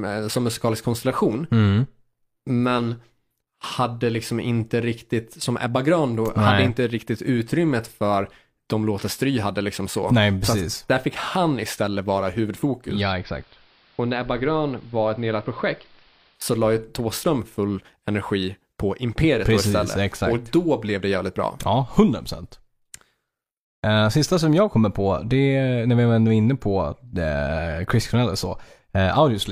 här, eh, som musikalisk konstellation. Mm. Men hade liksom inte riktigt, som Ebba Grön då, Nej. hade inte riktigt utrymmet för de låtar Stry hade liksom så. Nej, precis. Så där fick han istället vara huvudfokus. Ja, exakt. Och när Ebba Grön var ett nedlagt projekt så la ju Tåström full energi på Imperiet precis, då istället. Exakt. Och då blev det jävligt bra. Ja, 100 procent. Uh, sista som jag kommer på, det är när vi var ändå inne på uh, Chris Cornell och så, uh, Audioslave.